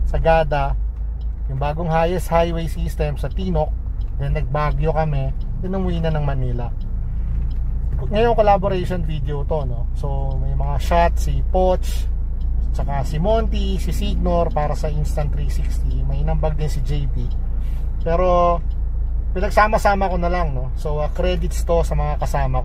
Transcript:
Sa Sagada Yung bagong highest highway system sa Tinok Then nagbagyo kami Then umuwi na ng Manila ngayon collaboration video to no so may mga shots si Poch Tsaka si Monty, si Signor para sa Instant 360. May inambag din si JB. Pero pinagsama-sama ko na lang, no? So, uh, credits to sa mga kasama